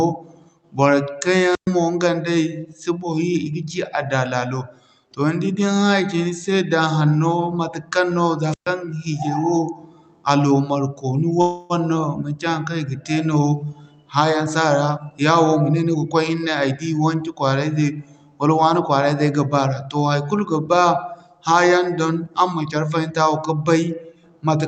boray kaŋ yaŋ mo ɲganday boori i ga ci a da laalo. Toh ni di da ni hã i ci ni se daa hanno, matekaŋ no za kaŋ hiijay wo aloomar kooni wane no, manci haŋkaŋ i ga te no hã yaŋ si a ra, yawo mane ni ga koy ne, ay di wance kwaara ize, wala wane kwaara ize ay ga baara. Toh haikulu ga ba hã yaŋ doŋ araŋ ma care fahimtawa ka bay,